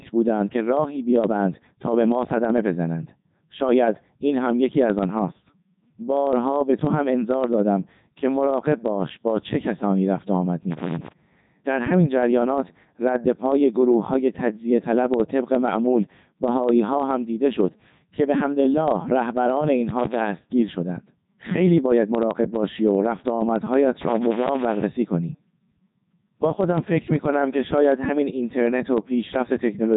بودند که راهی بیابند تا به ما صدمه بزنند شاید این هم یکی از آنهاست بارها به تو هم انذار دادم که مراقب باش با چه کسانی رفت آمد می کنی. در همین جریانات رد پای گروه های تجزیه طلب و طبق معمول بهایی ها هم دیده شد که به حمدالله رهبران اینها دستگیر شدند. خیلی باید مراقب باشی و رفت آمدهایت را مدام بررسی کنی. با خودم فکر می کنم که شاید همین اینترنت و پیشرفت تکنولوژی